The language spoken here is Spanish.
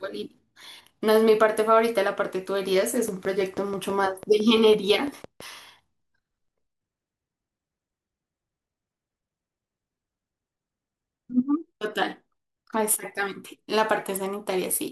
agua limpia. No es mi parte favorita, la parte de tuberías es un proyecto mucho más de ingeniería. Ujú. Total, ah, exactamente. La parte sanitaria, sí.